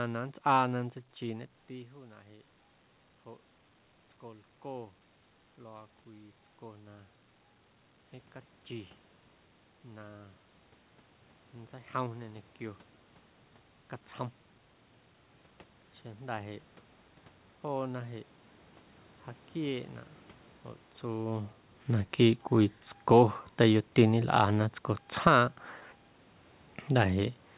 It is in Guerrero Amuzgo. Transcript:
na nntsꞌaa na nntseichiñeti juunaꞌ jeꞌ joꞌ tscolcoo luaa cwii tsco na jeeⁿ cachi na nntseijomñe ñequio catsjom xeⁿjnda̱ jeꞌ joona jeꞌ jaaquieeꞌ joꞌ tsuu naquiiꞌ cwii tsco teiyoti ñelꞌana tscotsjaaⁿꞌ jnda̱ jeꞌ